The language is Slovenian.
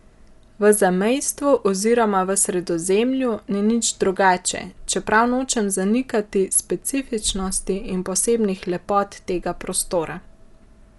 V zamejstvu oziroma v Sredozemlju ni nič drugače, čeprav nočem zanikati specifičnosti in posebnih lepot tega prostora.